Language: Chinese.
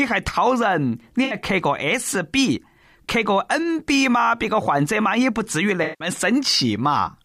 还掏人？你刻个 S B，刻个 N B 吗？别个患者嘛也不至于那生气嘛。